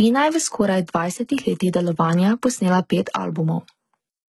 je v skoraj dvajsetih letih delovanja posnela pet albumov.